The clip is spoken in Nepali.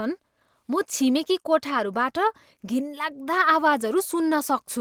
छन्, म छिमेकी कोठाहरूबाट घिनलाग्दा आवाजहरू सुन्न सक्छु।